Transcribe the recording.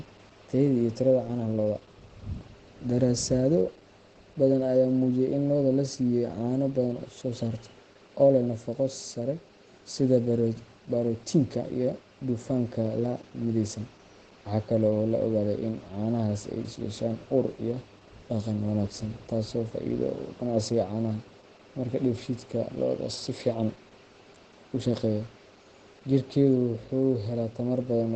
tayada iyo tirada caanaha lo’da. Daraasado badan ayaa muujiyey in lo’da la siiyo ay caano badan soo saarto, oo leh nafaqo sare sida borotiinka iyo dufanka la midaysan. Waxaa kale oo la ogaadey in caanahaas ay yeeshaan ur iyo dhadhan wanaagsan, taasoo faa’iido u ah ganacsiga caanaha. Marka dheefshiidka lo’da si fiican u shaqeeyo, jirkeedu wuxuu helaa tamar badan oo